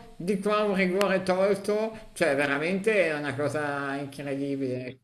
di qua un rigore tolto, cioè veramente è una cosa incredibile.